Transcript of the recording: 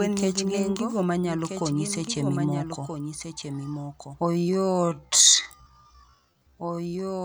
gwen nigi nengo nikech gin gigo manyalo konyi seche mimoko. Oyot